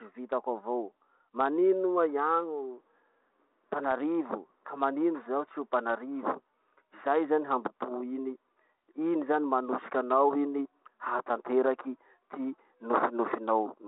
vitako avao. Manino moa iagno mpanarivo, ka manino zaho tsy ho mpanarivo. Zay zany hambopo iny, iny zany manosiky anao iny hahatanteraky ty nofinofinao